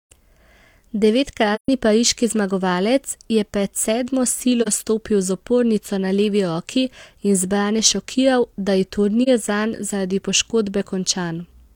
Devetkratni pariški zmagovalec je pred sedmo silo stopil z opornico na levi roki in zbrane šokiral, da je turnir zanj zaradi poškodbe končan.